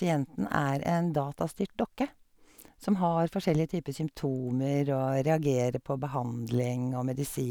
Pasienten er en datastyrt dokke, som har forskjellige typer symptomer og reagerer på behandling og medisiner